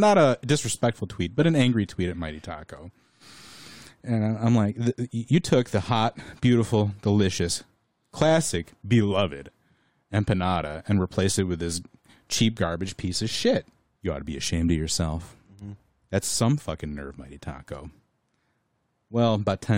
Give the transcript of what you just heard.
not a disrespectful tweet, but an angry tweet at Mighty Taco. And I'm like, you took the hot, beautiful, delicious, classic, beloved empanada and replaced it with this cheap garbage piece of shit. You ought to be ashamed of yourself. Mm-hmm. That's some fucking nerve, Mighty Taco. Well, about 10